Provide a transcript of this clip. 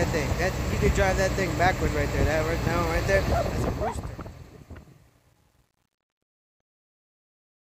thing. That You could drive that thing backwards right there. That right now right there. That's a rooster.